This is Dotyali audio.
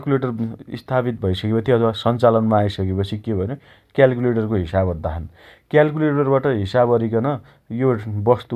Calculator स्थापित भइसकेपछि अथवा सञ्चालनमा आइसकेपछि के भने क्याल्कुलेटरको हिसाब अद्दा छन् । क्याल्कुलेटरबाट हिसाब अरिकन यो बस्तुको